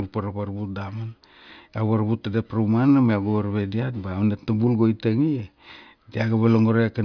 pa ra varvut damana. Iau varvut tadap raumana ma iau ga varve diat ba a natnabul go i tangi. Diaga volongore ke